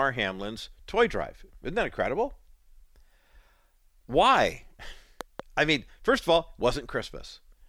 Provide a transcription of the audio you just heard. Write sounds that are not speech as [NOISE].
Hamlin's toy drive. Isn't that incredible? Why? [LAUGHS] I mean, first of all, wasn't Christmas.